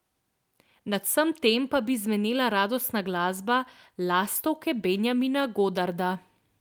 Nad vsem tem pa bi zvenela radostna glasba, Lastovke Benjamina Godarda.